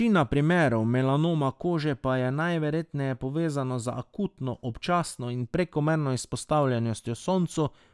primerov melanoma kože pa je najverjetneje povezana z akutno, občasno in prekomerno izpostavljenostjo soncu,